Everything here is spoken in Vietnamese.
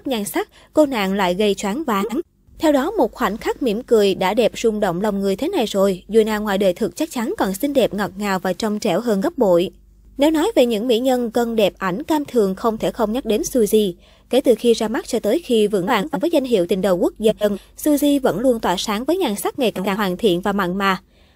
nhan sắc, cô nàng lại gây choáng váng. Theo đó, một khoảnh khắc mỉm cười đã đẹp rung động lòng người thế này rồi, Juna ngoài đời thực chắc chắn còn xinh đẹp ngọt ngào và trong trẻo hơn gấp bội. Nếu nói về những mỹ nhân cân đẹp ảnh cam thường không thể không nhắc đến Suzy. Kể từ khi ra mắt cho tới khi vững vàng với danh hiệu tình đầu quốc dân, Suzy vẫn luôn tỏa sáng với nhan sắc ngày càng hoàn thiện và mặn mà.